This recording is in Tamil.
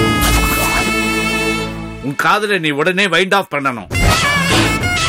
காதலை நீ உடனே வைண்ட் ஆஃப் பண்ணணும்